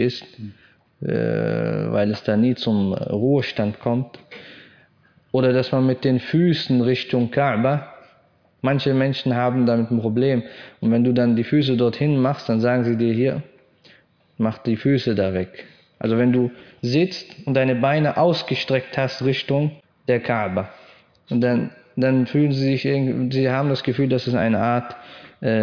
ist, äh, weil es da nie zum Ruhestand kommt. Oder dass man mit den Füßen Richtung Kaaba, manche Menschen haben damit ein Problem. Und wenn du dann die Füße dorthin machst, dann sagen sie dir hier, mach die Füße da weg. Also wenn du sitzt und deine Beine ausgestreckt hast Richtung der Kaaba und dann, dann fühlen sie sich irgendwie, sie haben das Gefühl, dass es eine Art